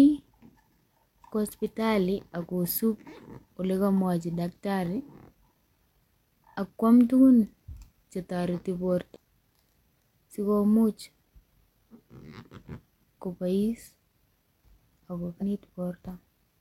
kwo sipitalit agosub ole komwochi daktari akwam tugun che toreti borto sigomuch koboiss ago karanit borto.